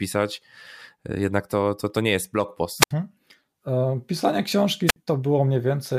pisać. Jednak to, to, to nie jest blog post. Mhm. Pisanie książki to było mniej więcej